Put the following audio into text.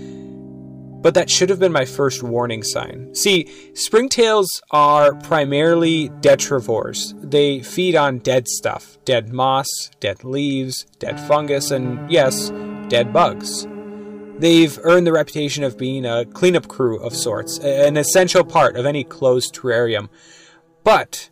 but that should have been my first warning sign. See, springtails are primarily detrivores. They feed on dead stuff, dead moss, dead leaves, dead fungus, and yes, dead bugs. They've earned the reputation of being a cleanup crew of sorts, an essential part of any closed terrarium. But,